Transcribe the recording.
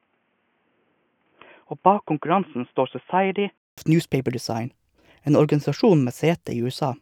Og bak konkurransen står Society of Newspaper Design, en organisasjon med sete i USA.